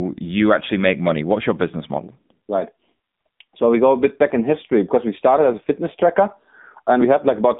you actually make money. What's your business model? Right. So we go a bit back in history because we started as a fitness tracker, and we had like about